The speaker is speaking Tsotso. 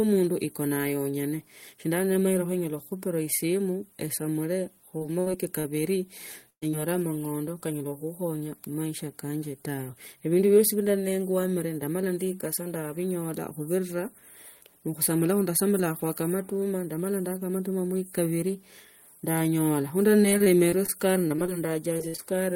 omundu ikona yonyeme so manye ni manyire zala khukhupiwa esimu esamuli amawiki kabili enyole amangondo kaa kanyala khukhonya khumaisha kanjre tawe. Ebindu bitisi bila ba ningamwile ndamala nikosa ndabunyola khubirira khukhusomala khu ndasamula ndasamula naawa amatuma ngava amatuma ndamala naama amatuma amawiki kabili ndonyola khu ndaba nindemewe esukari ndajaza esukari